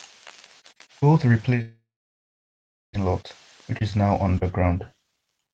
Both replace lot, which is now underground.